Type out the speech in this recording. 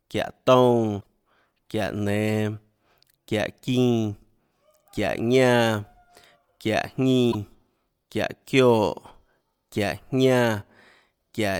çiáhå toúnâ, çiáhå nenå, çiáhå çínã, çiáhå ñánã, çiáhå jñínã, çiáhå çioè, çiáhå jñánã, çiáhå